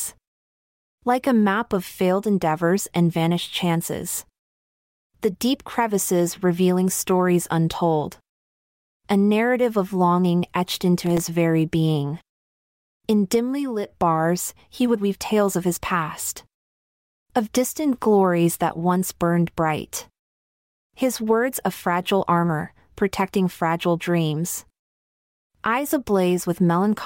like a map of failed endeavors and vanished chances. The deep crevices revealing stories untold, a narrative of longing etched into his very being. In dimly lit bars, he would weave tales of his past, of distant glories that once burned bright. His words a fragile armor, protecting fragile dreams. Eyes ablaze with melancholy